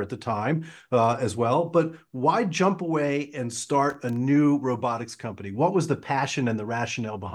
at the time uh, as well. But why jump away and start a new robotics company? What was the passion and the rationale